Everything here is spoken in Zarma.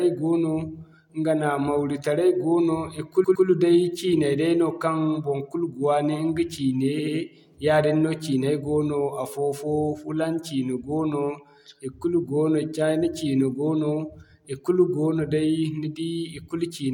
goono, ɲga nooya Mauri-taray goono, ikulu day ciinay dayno kaŋ waŋkul ga waani ɲga ciine yaadin no ciinay goono afo-fo, Fulaŋ ciine goono, ikulu goono China ciine goono, ikulu goono day ni di ikulu ciine